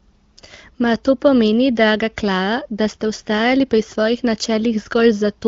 Mar to pomeni, draga Klara, da ste vztrajali pri svojih načelih zgolj zato,